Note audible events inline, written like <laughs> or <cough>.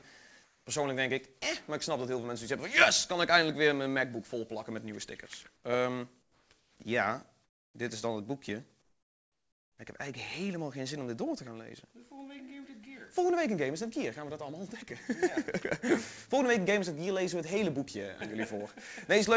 Persoonlijk denk ik, eh, maar ik snap dat heel veel mensen iets hebben van yes, kan ik eindelijk weer mijn MacBook vol plakken met nieuwe stickers. Ehm, ja, dit is dan het boekje. Ik heb eigenlijk helemaal geen zin om dit door te gaan lezen. Dus volgende week in Game Gear. Volgende week in Games of Gear gaan we dat allemaal ontdekken. Ja. <laughs> volgende week in Games of Gear lezen we het hele boekje aan jullie voor. Nee, is leuk,